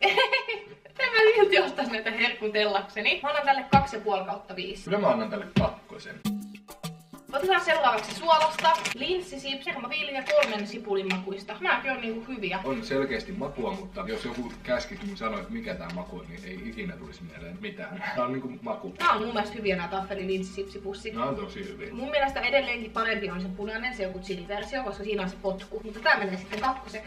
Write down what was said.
en mä silti ostais näitä herkutellakseni. Mä annan tälle 2,5 kautta 5. Kyllä mä annan tälle pakkosen. Otetaan seuraavaksi suolasta linssisipsi, hermoviilin ja kolmen sipulin makuista. Nämäkin on niinku hyviä. On selkeästi makua, mutta jos joku käskikin sanoi, että mikä tää maku on, niin ei ikinä tulisi mieleen mitään. Tää on niinku maku. Nämä on mun mielestä hyviä nämä taffeli linssisipsipussit. Nämä on tosi hyviä. Mun mielestä edelleenkin parempi on se punainen, se joku chili-versio, koska siinä on se potku. Mutta tää menee sitten kakkoseksi.